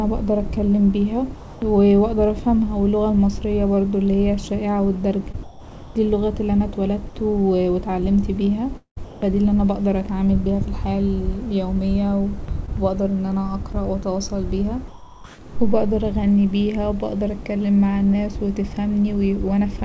بقدر اتكلم بيها وأقدر أفهمها ولغة المصرية بردو اللي هي الشائعة أو الدارجه دي اللغات اللي أنا اتولدت واتعلمت بيها دي اللي أنا بقدر أتعامل بيها في الحياة اليومية وبقدر إن أنا اقرأ واتواصل بيها وبقدر أغني بيها وبقدر اتكلم مع الناس وتفهمني وأنا